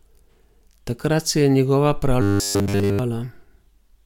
Takrat se je njegova pravljica nadaljevala.